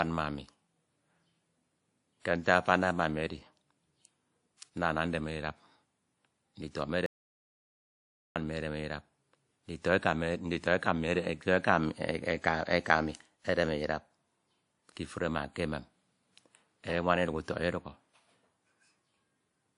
ma ami, ke ntak afem de ma ami edi, nnana ndemede idqp ndito mi edenede nwan mmie edemede idap, ndito eka mmi edemede ndito eka mmi eka mi edemede idap k’ifure ma ke emem, enwan idukhọ utọk idukhọ